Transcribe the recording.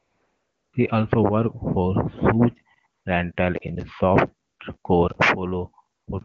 She also worked for Suze Randall in softcore solo